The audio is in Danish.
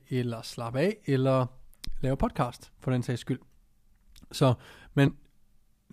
eller slappe af, eller lave podcast, for den sags skyld. Så, men